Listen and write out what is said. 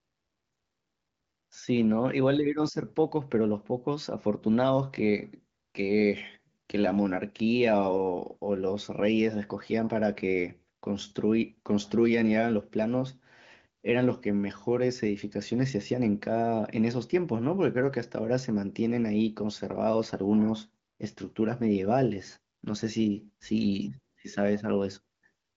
Sí, ¿no? Igual debieron ser pocos, pero los pocos afortunados que, que, que la monarquía o, o los reyes escogían para que construy- construyan y hagan los planos eran los que mejores edificaciones se hacían en cada, en esos tiempos, ¿no? Porque creo que hasta ahora se mantienen ahí conservados algunos estructuras medievales. No sé si, si, si sabes algo de eso.